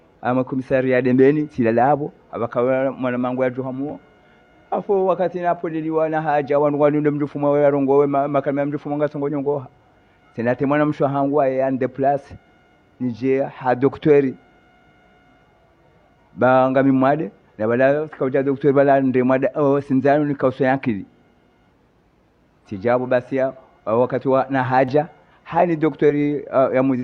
ama amakomisariade mbeni silalabo mangu ya yajuhamuo afu wakati napo napoleliwa na haja wanu wanu wanunde mjufumo wa yarongowe makalma mjufumo ngasongo nyongoha tenate mwana mshu hangu ya ande plus nije ha dokteri banga mimwade na bala kauja doktori bala nde mwada oh, sinzano ni nikauso yankili sijabu basi ya wakati wa na haja hani doktori uh, ya muzisa